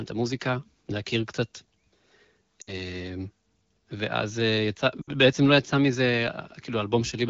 את המוזיקה, להכיר קצת. אה, ואז אה, יצא, בעצם לא יצא מזה, כאילו האלבום שלי